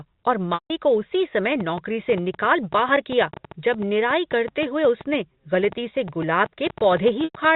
और माली को उसी समय नौकरी से निकाल बाहर किया जब निराई करते हुए उसने गलती से गुलाब के पौधे ही उखाड़